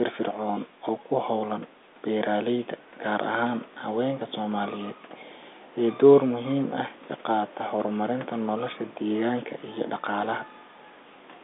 firfircoon oo ku hawlan beeralayda, gaar ahaan haweenka Soomaaliyeed ee door muhiim ah ka qaata horumarinta nolosha deegaanka iyo dhaqaalaha.